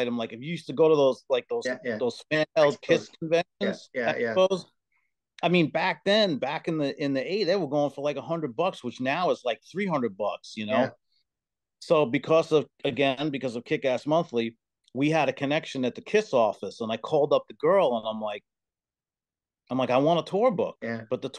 item. Like if you used to go to those like those yeah, yeah. those fan held kiss conventions, yeah, yeah, expos, yeah. I mean, back then, back in the in the eight, they were going for like a hundred bucks, which now is like three hundred bucks. You know, so because of again because of Kick Ass Monthly, we had a connection at the Kiss office, and I called up the girl, and I'm like, I'm like, I want a tour book, yeah. but the